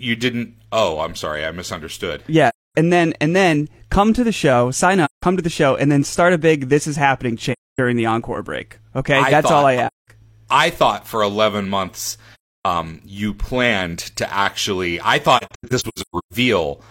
you didn't Oh, I'm sorry, I misunderstood. Yes, and then and then come to the show, sign up, come to the show, and then start a big "This is happening" chant during the encore break. Okay, I that's thought, all I ask. I thought for 11 months, um, you planned to actually. I thought that this was a reveal,